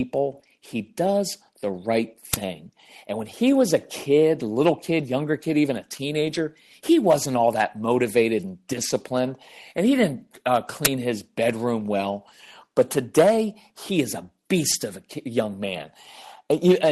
people, he does the right thing. And when he was a kid, little kid, younger kid, even a teenager, he wasn't all that motivated and disciplined, and he didn't uh, clean his bedroom well. But today, he is a beast of a kid, young man as